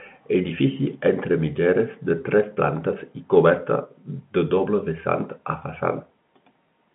Edifici entre mitgeres de tres plantes i coberta de doble vessant a façana.